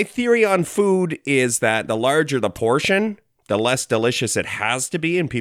theory on food is that the larger the portion, the less delicious it has to be, and